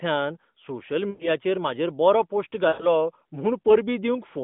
social मिडियाचेर म्हाजेर बरो पोश्ट घातलो म्हूण परबीं दिवंक